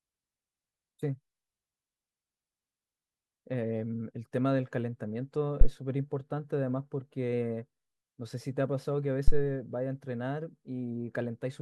Sí. Em, el tema del calentamiento es súper importante además porque no sé si te ha pasado que a veces vais a entrenar y calentáis